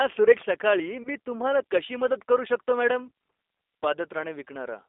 सुरेख सकाळी मी तुम्हाला कशी मदत करू शकतो, मॅडम? पादत्राणे विकणारा